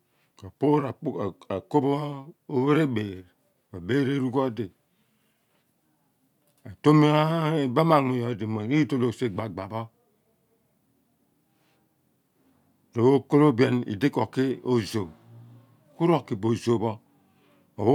akooph opere baar apuur abeer erug hoadi a toom ibama munjny odi mo ito logh sibaba pho okolo bian ldikoki ojo ku or ki bo ojo pho ophon